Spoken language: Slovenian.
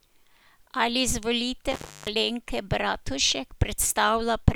Ali izvolitev Alenke Bratušek predstavlja